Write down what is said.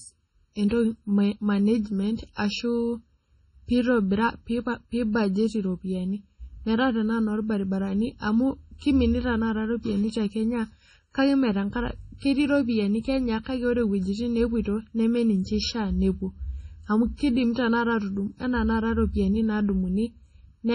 entoki management arashuu pei budget iropiyiani metas tenaa inoorbaribarani amu keiminita tanakata iropiyiani tee Kenya kakee mee tenkaraki ketii iropiyiani Kenya kakee ore ewejitin neepoito neme ninche eishaa nepuo kedimi tanakata atudung' enaa tanakata iropiyiani naadunguni